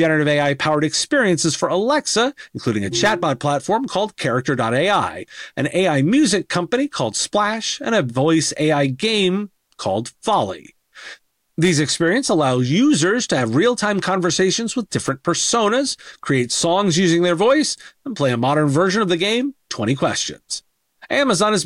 generative AI powered experiences for Alexa, including a chatbot platform called Character.ai, an AI music company called Splash, and a voice AI game called Volley. These experiences allow users to have real-time conversations with different personas, create songs using their voice, and play a modern version of the game, 20 questions. Amazon has